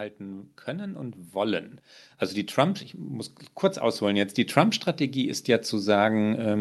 können und wollen. Also die Trump, ich muss kurz ausholen jetzt, die Trump-Strategie ist ja zu sagen, ähm,